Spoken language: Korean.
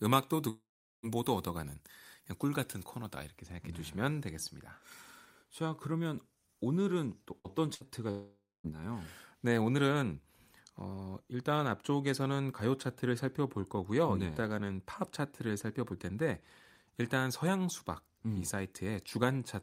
음악도 정보도 얻어가는 그냥 꿀 같은 코너다 이렇게 생각해 주시면 네. 되겠습니다. 자, 그러면 오늘은 또 어떤 차트가 있나요? 네, 오늘은 어, 일단 앞쪽에서는 가요 차트를 살펴볼 거고요. 네. 이따가는 팝 차트를 살펴볼 텐데 일단 서양 수박 음. 이사이트의 주간